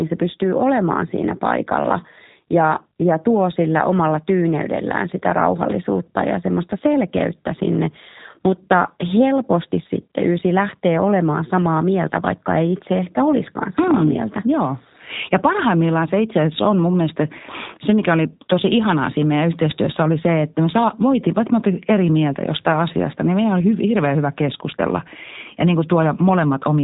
niin se pystyy olemaan siinä paikalla ja, ja tuo sillä omalla tyyneydellään sitä rauhallisuutta ja semmoista selkeyttä sinne. Mutta helposti sitten ysi lähtee olemaan samaa mieltä, vaikka ei itse ehkä olisikaan samaa mm, mieltä. Joo. Ja parhaimmillaan se itse asiassa on mun mielestä se, mikä oli tosi ihanaa siinä meidän yhteistyössä, oli se, että me saa, voitiin, vaikka me oltiin eri mieltä jostain asiasta, niin meidän oli hyv- hirveän hyvä keskustella ja niin kuin tuoda molemmat omia